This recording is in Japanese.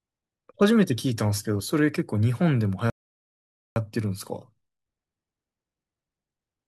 初めて聞いたんですけど、それ結構日本でも流行ってるんですか